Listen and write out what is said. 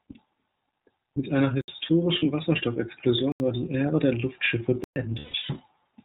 Mit einer historischen Wasserstoffexplosion war die Ära der Luftschiffe beendet.